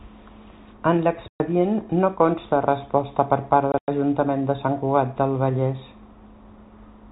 En l'expedient no consta resposta per part de l'Ajuntament de Sant Cugat del Vallès.